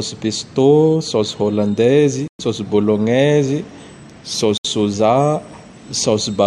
pestô, sôs hollandaizy, sôs bôlôgnaizy, sôs sôja, sôs